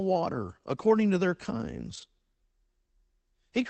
water according to their kinds. He